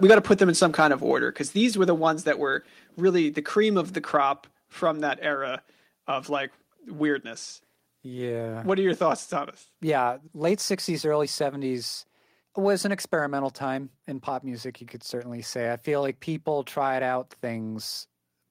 we got to put them in some kind of order because these were the ones that were really the cream of the crop from that era of like weirdness. Yeah. What are your thoughts, Thomas? Yeah, late '60s, early '70s was an experimental time in pop music, you could certainly say. I feel like people tried out things